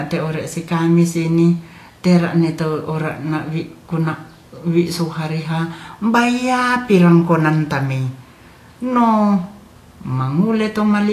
te ore sekami sini tera ne to ora na wi kona wi so are hari h baya pirangkonan tanei no mangule to ma